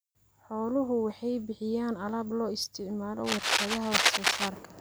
Xooluhu waxay bixiyaan alaab loo isticmaalo warshadaha wax soo saarka.